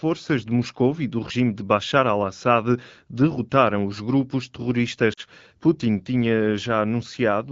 forças de Moscou e do regime de Bashar al-Assad derrotaram os grupos terroristas. Putin tinha já anunciado,